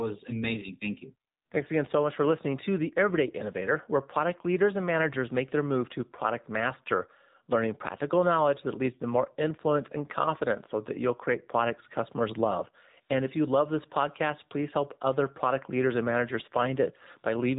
was amazing. Thank you. Thanks again so much for listening to The Everyday Innovator, where product leaders and managers make their move to product master, learning practical knowledge that leads to more influence and confidence so that you'll create products customers love. And if you love this podcast, please help other product leaders and managers find it by leaving